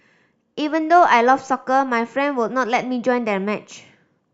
even though I love soccer my friend would not let me join their match